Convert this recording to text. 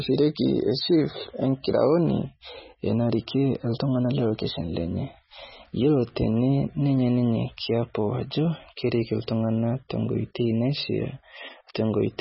oishorieki chief enkiraoni narikiee iltuganak le location wore tenee nenya ninye kiapo njere kerik iltunganak tenkoitoi naishaa tenkoitoi